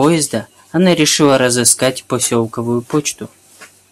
поезда, она решила разыскать поселковую почту.